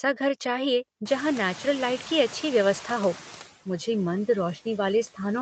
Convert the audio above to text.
घर चाहिए जहाँ नेचुरल लाइट की अच्छी व्यवस्था हो, मुझे मंद रोशनी वाले स्थानों